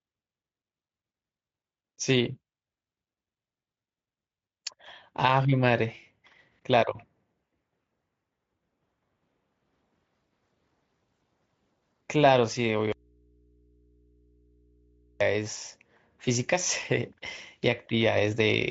Sí. Ah, mi madre. Claro. Claro, sí, obvio, actividades físicas y actividades de,